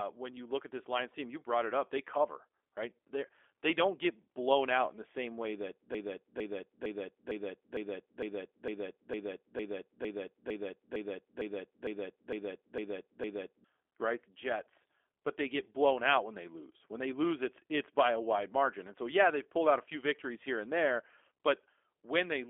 when you look at this Lions team, you brought it up. They cover right? They they don't get blown out in the same way that that right? The Jets, but they get blown out when they lose. When they lose, it's it's by a wide margin. And so yeah, they've pulled out a few victories here and there, but when they